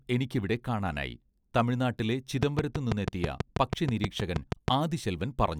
എനിക്കിവിടെ കാണാനായി തമിഴ്നാട്ടിലെ ചിദംബരത്തുനിന്നെത്തിയ പക്ഷിനിരീക്ഷകൻ ആദിശെൽവൻ പറഞ്ഞു